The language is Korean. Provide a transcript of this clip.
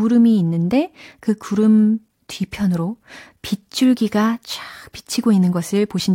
구름이 있는데 그 구름 뒤편으로 빗줄기가 쫙 비치고 있는 것을 보신